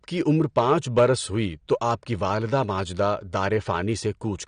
کی عمر پانچ برس ہوئی تو آپ کی والده ماجده دار فانی سے کوچ